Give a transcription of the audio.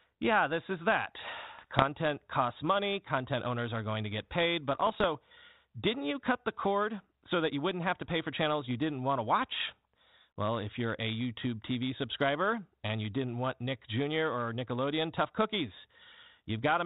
Yeah, this is that. Content costs money, content owners are going to get paid, but also, didn't you cut the cord so that you wouldn't have to pay for channels you didn't want to watch? Well, if you're a YouTube TV subscriber and you didn't want Nick Jr. or Nickelodeon, tough cookies. You've got them